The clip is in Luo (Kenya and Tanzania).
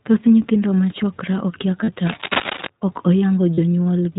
Thoth nyithindo ma 'chokra' okia kata ok oyango jonyuolgi.